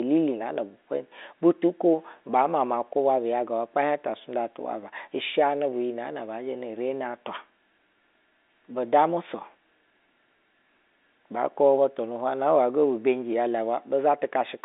dalili na bɛshɛ butu ko ba ma ma ku bwa bu yagawa ukpa hiɛh ata sunda tu wa ishɛnɛ iyi nɛ bɛ zhɛ no mbiyono atwa bud amu su baa kwubɛ butu hwayi go na hwana bi berinji yala bwa bu za ti kashika-o